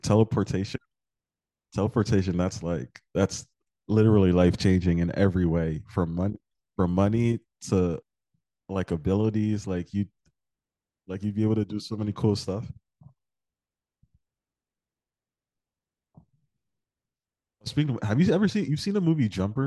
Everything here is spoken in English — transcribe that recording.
teleportation, teleportation. That's like that's literally life changing in every way. From money, from money to like abilities. Like you, like you'd be able to do so many cool stuff. Speaking, of, have you ever seen you've seen the movie Jumper